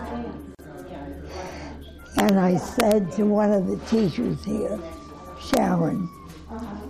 and I said to one of the teachers here, Sharon,